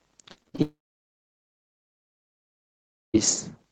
he countries